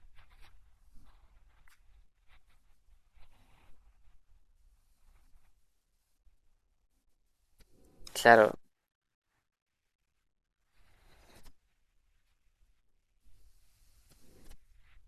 claro,